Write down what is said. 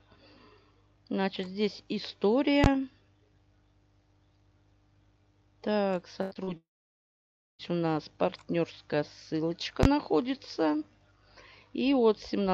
Значит, здесь история. История. Так, сотрудничество у нас партнерская ссылочка находится. И вот